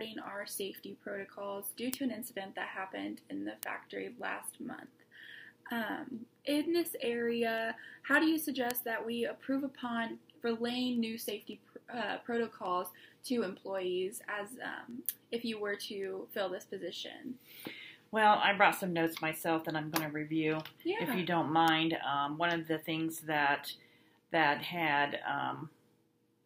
our safety protocols due to an incident that happened in the factory last month. Um, in this area, how do you suggest that we approve upon relaying new safety pr- uh, protocols to employees as um, if you were to fill this position? Well, I brought some notes myself that I'm going to review, yeah. if you don't mind. Um, one of the things that that had um,